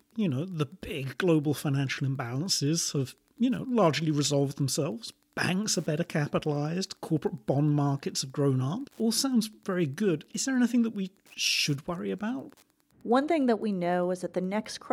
You know, the big global financial imbalances have, you know, largely resolved themselves. Banks are better capitalized, corporate bond markets have grown up. All sounds very good. Is there anything that we should worry about? One thing that we know is that the next